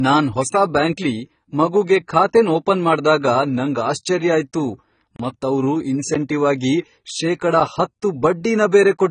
ನಾನ್ ಹೊಸ ಬ್ಯಾಂಕ್ಲಿ ಮಗುಗೆ ಖಾತೆನ್ ಓಪನ್ ಮಾಡ್ದಾಗ ನಂಗ್ ಆಶ್ಚರ್ಯ ಆಯ್ತು ಮತ್ ಅವ್ರು ಇನ್ಸೆಂಟಿವ್ ಆಗಿ ಶೇಕಡ ಹತ್ತು ಬಡ್ಡಿನ ಬೇರೆ